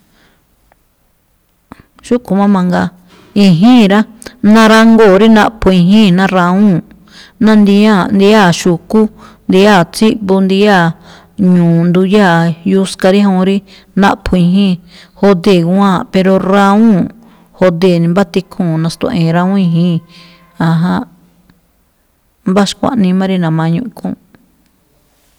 Xúꞌkho̱ má mangaa, i̱jíi̱n rá, narangoo̱ rí naꞌpho̱ i̱jíi̱n ná rawúu̱n, ná ndiyáa̱-ndiyáa̱ xu̱kú, ndiyáa̱ tsíꞌbu ndiyáa̱, ñu̱u̱ nduyáa̱, yuska ríjuun rí naꞌpho̱ i̱jíi̱n jodee̱ guwáa̱nꞌ, pero rawúu̱n jode̱ ne̱ mbá tikhuu̱n nostuaꞌe̱e̱n rawúún i̱jíi̱n, aján. Mbá xkuaꞌnii má rí na̱ma̱ñuꞌ khúúnꞌ.